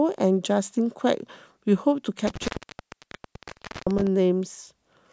and Justin Quek we hope to capture names